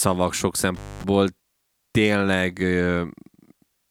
szavak sok szempontból tényleg